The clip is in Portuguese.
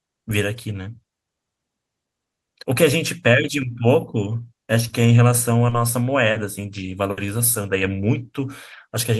vir aqui, né? O que a gente perde um pouco, acho que é em relação à nossa moeda, assim, de valorização. Daí é muito. Acho que a